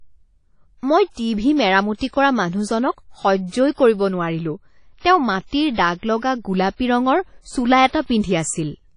মই টিভি মেৰামতি কৰা মানুহজনক সহ্যই কৰিব নোৱাৰিলোঁ। তেওঁ মাটিৰ দাগ লগা গোলাপী ৰঙৰ চোলা এটা পিন্ধি আছিল।